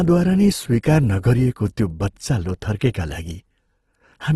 आमाद्वारा नै स्वीकार नगरिएको त्यो बच्चा लोथर्केका लागि हामी